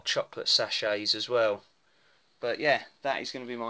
chocolate sachets as well. But yeah, that is going to be my